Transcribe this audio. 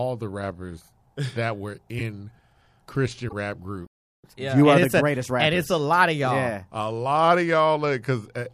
all the rappers that were in. Christian rap groups. Yeah. You are the greatest rapper, and it's a lot of y'all. Yeah. A lot of y'all, because uh,